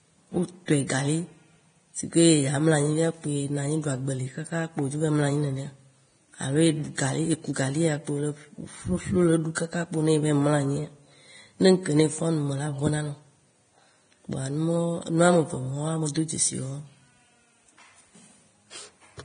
wotɔe gali si ke eya mlɔ anyi kpo ye anɔ anyi ɖu agbeli kaka kpo dzo va yi mlɔ anyi nenea, alo eɖu gali, eku gali ya kpo le ɖu ƒuƒlu le ɖu kaka kpo va yi mlɔ anyia, ne ŋke ne efɔ̃a, ŋme la ʋena nɔ. Kpoa numɔwo, nu ame eve mawo mede dzesi woawo.